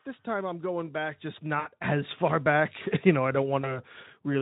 this time I'm going back just not as far back. You know, I don't want really